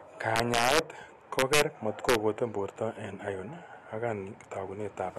Kanyaayet ko keer matkokoten borto en iron, ak kani taakunetab